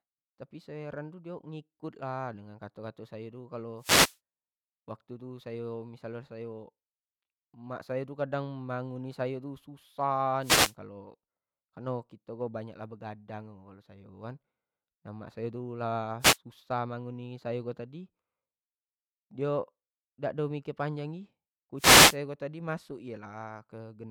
sayo heran tu diok ngikut lah dengan kato-kato sayo tu, waktu tu ssayo-ayo mak sayo tu kadang banguni sayo tu susah nian, kalo kareno kito ni banyak lah begadang menurut sayo kan, dan mak sayo tu lah susah banguni sayo ko tadi, diok dak mikir panjang lagi kucing sayo ko masuk i lah ke genah